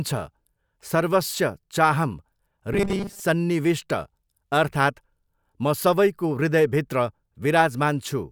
सर्वस्य चाहं हृदि सन्निविष्ट अर्थात्, म सबैको हृदयभित्र विराजमान छु।